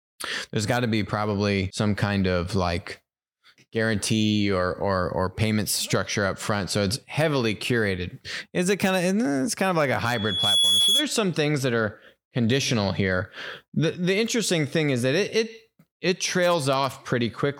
There's got to be probably some kind of like guarantee or, or or payment structure up front. So it's heavily curated. Is it kind of it's kind of like a hybrid platform. So there's some things that are conditional here. The the interesting thing is that it it, it trails off pretty